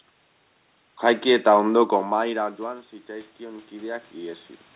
Jaiki eta ondoko mahaira joan zitzaizkion kideak ihesi.